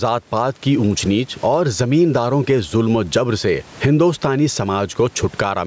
ذات پات کی اونچ نیچ اور زمین داروں کے ظلم و جبر سے ہندوستانی سماج کو چھٹکارا